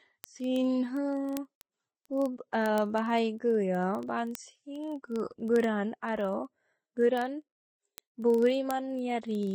सिन् हुन्ग् बु बहगिउअ बन्सिन् गुरन् अरो। गुरन् बुरिमन् जरि